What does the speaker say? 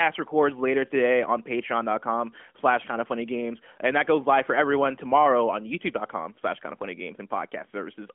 records later today on patreon.com slash kind of funny games. And that goes live for everyone tomorrow on youtube.com slash kind of funny games and podcast services